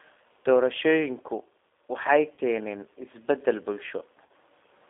Doorashooyinku waxay keeneen isbeddel bulsho.